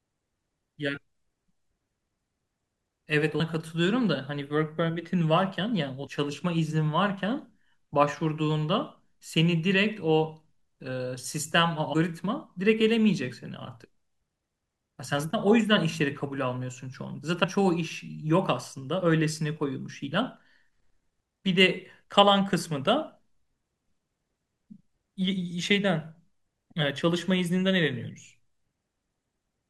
Ya evet ona katılıyorum da hani work permit'in varken yani o çalışma iznin varken başvurduğunda seni direkt o e, sistem, o algoritma direkt elemeyecek seni artık. Ya Sen zaten o yüzden işleri kabul almıyorsun çoğunlukla. Zaten çoğu iş yok aslında. Öylesine koyulmuş ilan. Bir de kalan kısmı da y- y- şeyden e, çalışma izninden eleniyoruz.